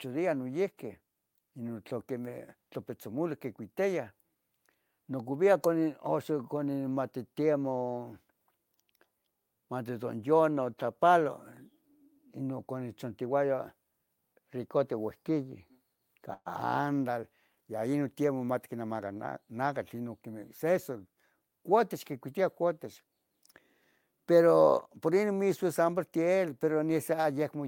dias noyihqui, inon quemejh tlopitzumule quicuetiah nocolvia oxo canin matitai mo mati do Jon otlapalo, inon conichontiuaya rico tiuehtiyi, candale ya inon tiomumati quinamacah nacatl, inon quemeh sesos, cuatix quicuitia, cuatix. Pero, inin mismo san Bartiel, pero nesis ayacmo